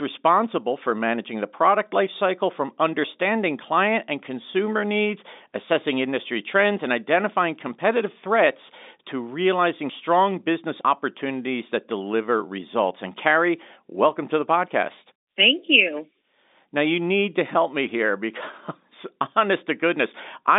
responsible for managing the product lifecycle from understanding client and consumer needs, assessing industry trends, and identifying competitive threats to realizing strong business opportunities that deliver results. And Carrie, welcome to the podcast. Thank you. Now, you need to help me here because, honest to goodness, I